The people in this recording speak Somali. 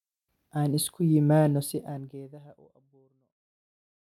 Aan iskuyimano si aan geedhaha uu aburno.